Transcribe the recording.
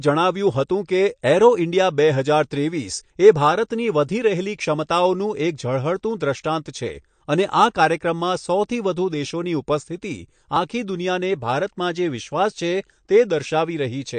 જણાવ્યું હતું કે, એરો ઇન્ડિયા બે હજાર ત્રેવીસ એ ભારતની વધી રહેલી ક્ષમતાઓનું એક ઝળહળતું દૃષ્ટાંત છે અને આ કાર્યક્રમમાં સોથી વધુ દેશોની ઉપસ્થિતિ આખી દુનિયાને ભારતમાં જે વિશ્વાસ તે દર્શાવી રહી છે.